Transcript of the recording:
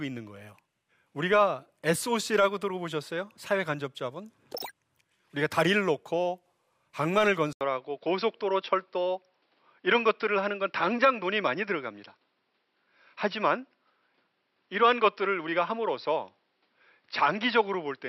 있는 거예요. 우리가 SOC라고 들어보셨어요? 사회 간접 자본. 우리가 다리를 놓고 항만을 건설하고 고속도로, 철도 이런 것들을 하는 건 당장 돈이 많이 들어갑니다. 하지만 이러한 것들을 우리가 함으로써 장기적으로 볼